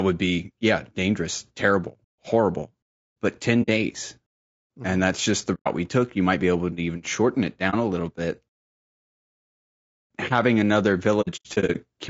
would be, yeah, dangerous, terrible, horrible. But 10 days, and mm-hmm. that's just the route we took. You might be able to even shorten it down a little bit. Having another village to